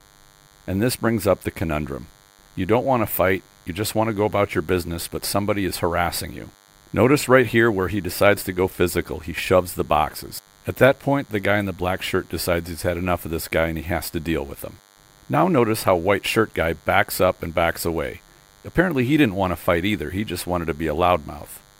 And this brings up the conundrum. You don't want to fight, you just want to go about your business, but somebody is harassing you. Notice right here where he decides to go physical. He shoves the boxes. At that point, the guy in the black shirt decides he's had enough of this guy and he has to deal with him. Now notice how white shirt guy backs up and backs away. Apparently he didn't want to fight either. He just wanted to be a loudmouth.